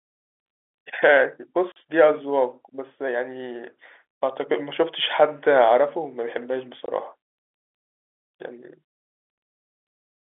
بص دي أذواق بس يعني أعتقد ما شفتش حد أعرفه ما بيحبهاش بصراحة يعني